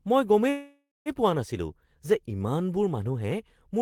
মই গমেই পোৱা নাছিলো যে ইমানবোৰ মানুহে